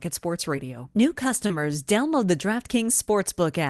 Sports Radio. New customers download the DraftKings Sportsbook